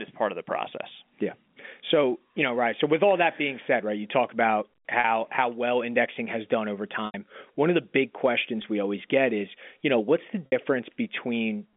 it's part of the process. Yeah. So, you know, right. So with all that being said, right, you talk about how how well indexing has done over time. One of the big questions we always get is, you know, what's the difference between